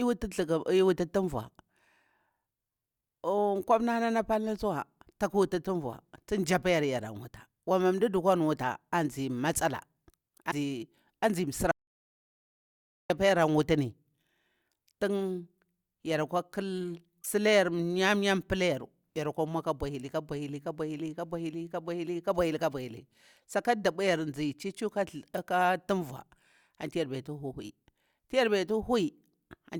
wuti tinvuh kumnah nah nah palni tsuwa tak wuti tinvuh tin japayaru an wutah wami man nɗi dugu an watah a nbi matsila a nzi msirawa, japayaru an wutini, tin yaralewa kal sala yaru mmiya nmiya npalah yaru, yarkwa mmwa nmwah ka buhili buhili ka- buhili kabuhili kah buhuli sakati da ɓwayaru ƙanzi chiw chiw kah tinvuh anti yar biti huhuwi. Ti yar biti huwi anti